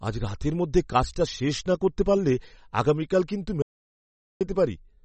আজ রাতের মধ্যে কাজটা না শেষ করতে পারলে আগামীকাল কিন্তু খেতে পারি।